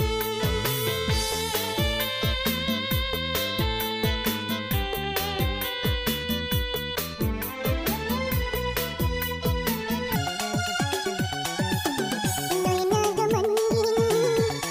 මන්ගිහින්